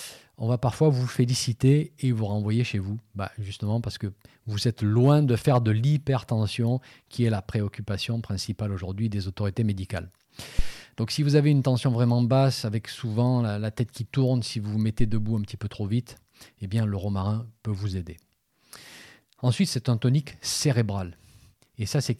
on va parfois vous féliciter et vous renvoyer chez vous, bah, justement parce que vous êtes loin de faire de l'hypertension qui est la préoccupation principale aujourd'hui des autorités médicales. Donc si vous avez une tension vraiment basse, avec souvent la, tête qui tourne, si vous vous mettez debout un petit peu trop vite, eh bien le romarin peut vous aider. Ensuite, c'est un tonique cérébral. Et ça, c'est